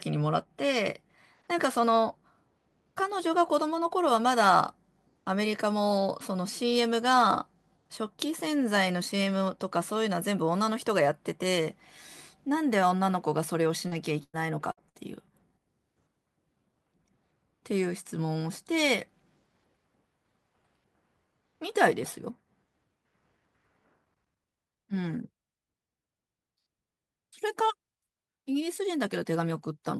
にもらって、なんかその、彼女が子供の頃はまだ、アメリカも、その CM が、食器洗剤の CM とかそういうのは全部女の人がやってて、なんで女の子がそれをしなきゃいけないのかっていう、っていう質問をして、みたいですよ。うんそれか、イギリス人だけど手紙送った